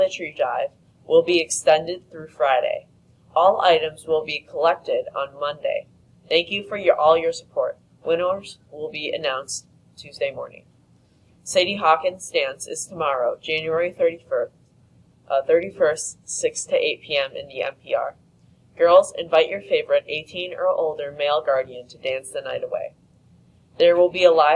Toiletry Drive will be extended through Friday. All items will be collected on Monday. Thank you for your, all your support. Winners will be announced Tuesday morning. Sadie Hawkins' dance is tomorrow, January 31st, uh, 31st 6 to 8 p.m. in the MPR. Girls, invite your favorite 18 or older male guardian to dance the night away. There will be a live